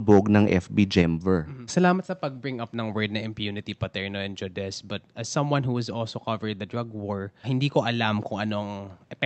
ng FB Gemver. Mm-hmm. Salamat sa pag-bring up ng word na impunity, Paterno and Jodes. But as someone who has also covered the drug war, hindi ko alam kung anong